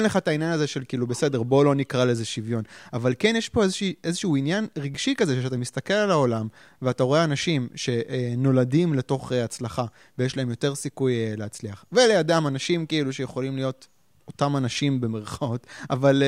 לך את העניין הזה של כאילו, בסדר, בוא לא נקרא לזה שוויון. אבל כן, יש פה איזשה, איזשהו עניין רגשי כזה, שאתה מסתכל על העולם, ואתה רואה אנשים שנולדים לתוך אה, הצלחה, ויש להם יותר סיכוי אה, להצליח. ולידם אנשים כאילו שיכולים להיות אותם אנשים במרכאות, אבל